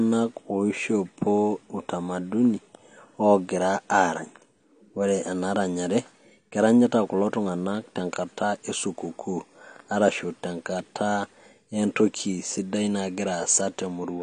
oishopo utamaduni oogira aarany. ore ena ranyare keranyita kulo tunganak tenkata e sukukuu arashu tenkata entoki sidai nagira aasa temurua.